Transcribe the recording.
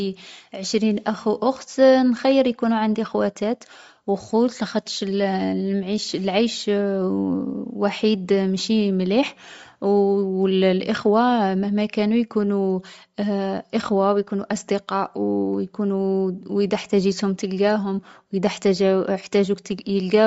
عشرين أخ و أخت، نخير يكونوا عندي خواتات وخوت لخدش المعيش العيش وحيد ماشي مليح. والإخوة مهما كانوا يكونوا إخوة ويكونوا أصدقاء و يكونوا وإذا احتاجيتهم تلقاهم، وإذا اجتاجاو يحتاجوك يلقاوك.